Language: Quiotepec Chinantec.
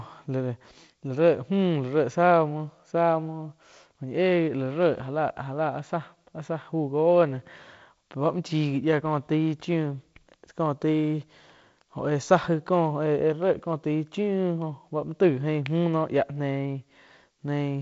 jo la ré müh la ré zah muo, zá muo oh ñi éh gi la réh ja lá-ja lá áh záh fu gi noh bá muo chi gi yía ko taih chiu, có taih jo éh záh aig có éu áh muoh-éh ré ko taih chiu jo taig gi ain mü no yia neih, neih-neih